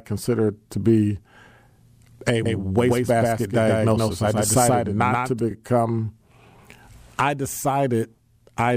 considered to be a wastebasket diagnosis. I decided not to become, I decided I